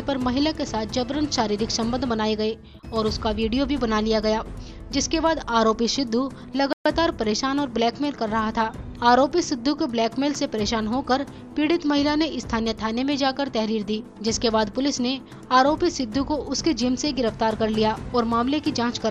पर महिला के साथ जबरन शारीरिक संबंध बनाए गए और उसका वीडियो भी बना लिया गया जिसके बाद आरोपी सिद्धू लगातार परेशान और ब्लैकमेल कर रहा था आरोपी सिद्धू के ब्लैकमेल से परेशान होकर पीड़ित महिला ने स्थानीय थाने में जाकर तहरीर दी जिसके बाद पुलिस ने आरोपी सिद्धू को उसके जिम से गिरफ्तार कर लिया और मामले की जांच कर